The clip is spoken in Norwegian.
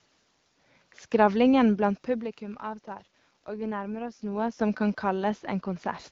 Skravlingen blant publikum avtar, og vi nærmer oss noe som kan kalles en konsert.